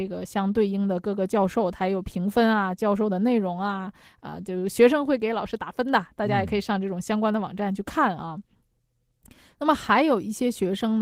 个相对应的各个教授，他有评分啊，教授的内容啊，啊，就学生会给老师打分的，大家也可以上这种相关的网站去看啊。那么还有一些学生